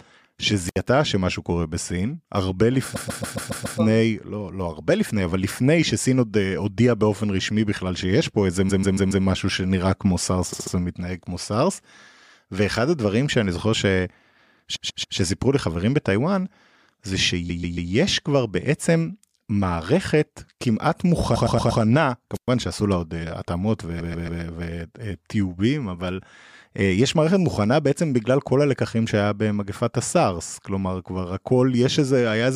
שזיהתה שמשהו קורה בסין הרבה נכון. לפני לא לא הרבה לפני אבל לפני שסין עוד אה, הודיעה באופן רשמי בכלל שיש פה איזה משהו שנראה כמו סארס ומתנהג כמו סארס. ואחד הדברים שאני זוכר ש, שסיפרו לי חברים בטיוואן זה שיש כבר בעצם מערכת כמעט מוכנה, כמובן שעשו לה עוד אה, התאמות וטיובים, אה, אבל אה, יש מערכת מוכנה בעצם בגלל כל הלקחים שהיה במגפת הסארס, כלומר כבר הכל, יש איזה, היה איזה